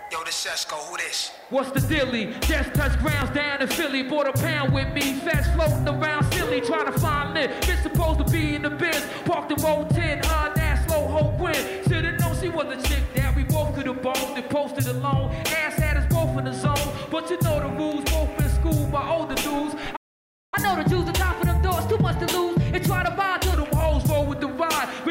who this? What's the dilly? Just touch grounds down in Philly. Bought a pound with me. Fast floating around silly. Trying to find lit. Bitch supposed to be in the biz. Parked in row 10. Odd ass slow hope win. Should've known she was a chick that we both could've both and posted alone. Ass had us both in the zone. But you know the rules. Both in school by older dudes. I know the Jews on top of them doors. Too much to lose. And try to buy till them hoes roll with the ride.